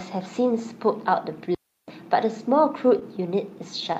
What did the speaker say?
have since put out the blaze but the small crude unit is shut